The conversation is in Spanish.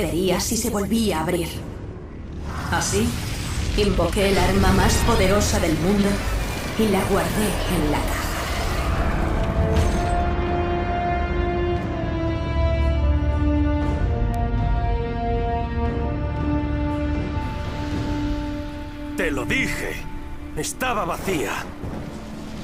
sucedería si se volvía a abrir. Así, invoqué el arma más poderosa del mundo y la guardé en la caja. lo dije. Estaba vacía.